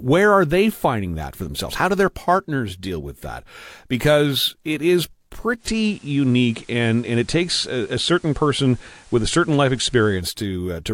Where are they finding that for themselves? How do their partners deal with that? Because it is pretty unique, and, and it takes a, a certain person with a certain life experience to uh, to